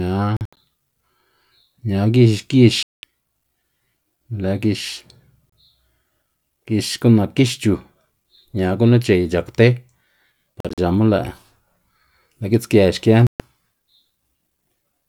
ña ña gix gix be lë gix gix gu'n nak gix c̲h̲u ña gunu c̲h̲ey c̲h̲ak te par c̲h̲ama lë' lë' gitsgë xgën.